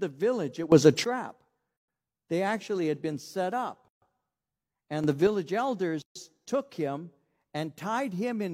the village, it was a trap. They actually had been set up. And the village elders took him and tied him and